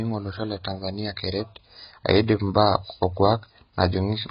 olosho le Tanzania keret aidip mbaa okwak najungi